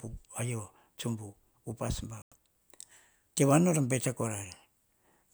ayio tsumbu upas bau tewanaveni nor bete korair